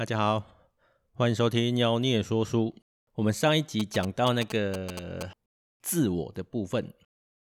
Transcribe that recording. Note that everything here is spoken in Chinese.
大家好，欢迎收听妖孽说书。我们上一集讲到那个自我的部分，